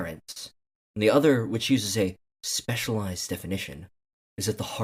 parents and the other, which uses a specialized definition, is at the heart